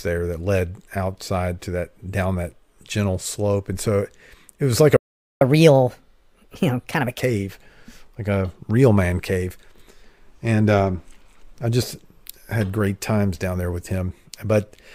there that led outside to that down that gentle slope and so it was like a real you know kind of a cave like a real man cave. And um, I just had great times down there with him. But,